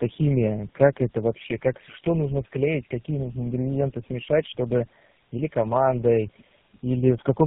химия, как это вообще, как, что нужно склеить, какие нужны ингредиенты смешать, чтобы или командой, или в каком